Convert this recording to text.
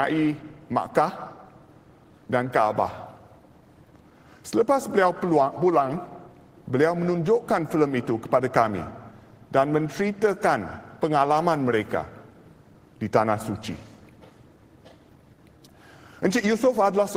Makkah dan Kaabah Selepas beliau pulang, beliau menunjukkan filem itu kepada kami dan menceritakan pengalaman mereka di tanah suci. Encik Yusof adalah